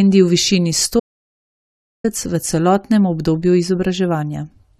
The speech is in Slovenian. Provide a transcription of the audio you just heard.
v višini sto mesec v celotnem obdobju izobraževanja.